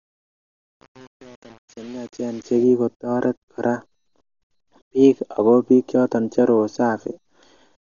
fua kora ko biik choton che miachen chekikotoret kora biik ako biik choton che roho safi